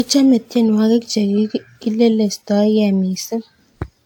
ichome tienwokik che kilelestoike mising